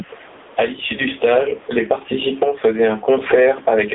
À l'issue du stage, les participants faisaient un concert avec